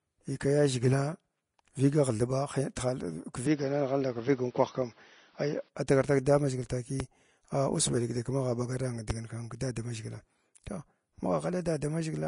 tika yaʒhigka viiga thiɓa hay hiyak vigagh kdamaghgl takiya a us ba ɗek-ɗeka ma gha ɓagara ba digin kin kdamaʒhala toh magha ghala dadamaʒhilgila